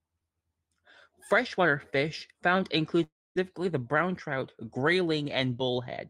Freshwater fish, found include specifically the brown trout, grayling and bullhead.